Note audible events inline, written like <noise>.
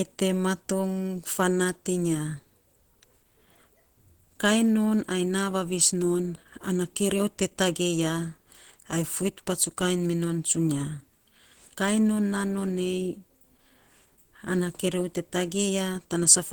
te maton <unintelligible> fa nat iny ya. kainon ai aa vavis non an na kerio tagei ya, ai fuit patsukan minon tsunia, kain non na nan ayei, ana korio tagei ya